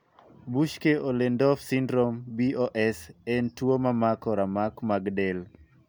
Buschke Ollendorff syndrome (BOS) en tuo mamako ramak mag del.